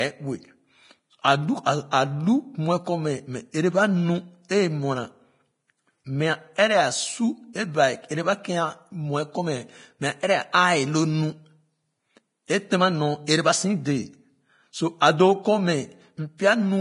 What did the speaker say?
ɛɛ ɔue alu mɛkɔ mɛ ɛrɛ ba nu a muɛ na mɛ ɛrɛ su é baa ɛbɛ ba kia ah mue kɔ mɛ aa ɛrɛ ãã ãã lo nu e tema nɔr ɛrɛ ba si dɛɛ so a doo kɔ mɛ pya